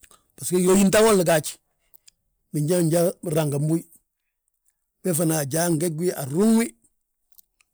basgo yóyin ta woli gaaj, biyaa njan binragimbuyi, be fana ajaa nge wi anŋi wi,